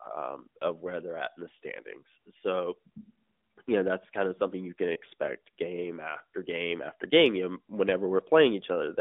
um, of where they're at in the standings. So you know that's kind of something you can expect game after game after game you know, whenever we're playing each other that